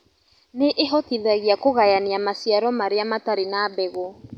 Nĩĩhotithagia kũgayania maciaro marĩa matarĩ na mbegũ